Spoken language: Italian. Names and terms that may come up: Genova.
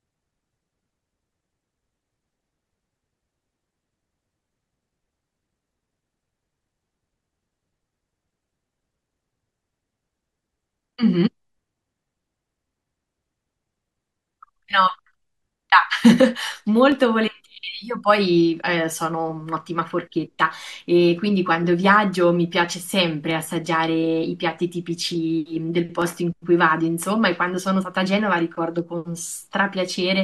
Mm-hmm. No, verità. Molto volentieri. Io poi eh, sono un'ottima forchetta e quindi quando viaggio mi piace sempre assaggiare i piatti tipici del posto in cui vado, insomma, e quando sono stata a Genova ricordo con strapiacere